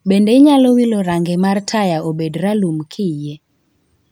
Bende inyalo wilo range mar taya obed ralum kiyie